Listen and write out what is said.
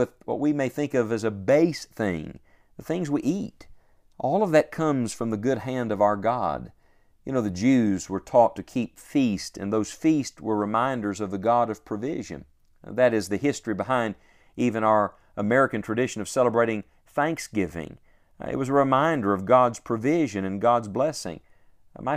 with what we may think of as a base thing, the things we eat. All of that comes from the good hand of our God. You know, the Jews were taught to keep feasts, and those feasts were reminders of the God of provision. That is the history behind even our American tradition of celebrating Thanksgiving. Uh, it was a reminder of God's provision and God's blessing. Uh, my